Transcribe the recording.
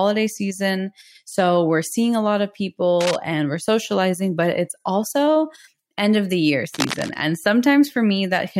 holiday season. So we're seeing a lot of people and we're socializing, but it's also end of the year season. And sometimes for me, that can